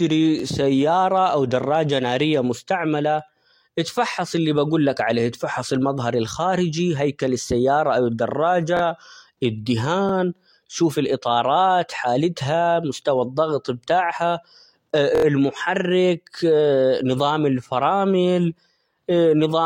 تشتري سيارة، أو دراجة نارية مستعملة اتفحص اللي بقول لك عليه ، اتفحص المظهر الخارجي، هيكل السيارة أو الدراجة ،الدهان شوف الإطارات ،حالتها ،مستوى الضغط بتاعها ،المحرك نظام الفرامل، نظام